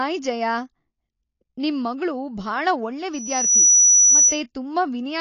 hi Jaya, ನಿಮ್ ಮಗ್ಳು ಭಾಳ ಒಳ್ಳೆ ವಿದ್ಯಾರ್ಥಿ ಮತ್ತೆ ತುಂಬಾ ವಿನಯ